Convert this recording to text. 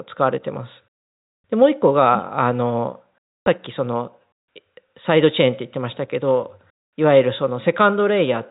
使われてます。でもう1個があのさっきそのサイドチェーンって言ってましたけどいわゆるそのセカンドレイヤーっ